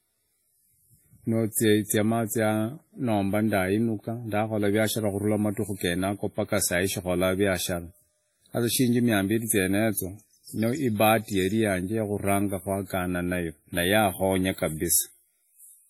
shikhora vya shara sasa shiringi mia mbili yeneo no ibaati yanje yaghuranga kwagana nayo na yakhonya kabisa.